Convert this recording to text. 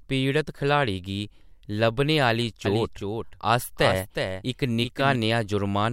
पीड़त खलाड़ी गी लब्भने आह्‌‌ली चोट आस्तै इक निक्का नेहा जुर्माना